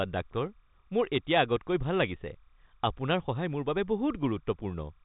Doctor! মোৰ এতিয়া আগতকৈ ভাল লাগিছে। আপোনাৰ সহায় মোৰ বাবে বহুত গুৰুত্বপূৰ্ণ।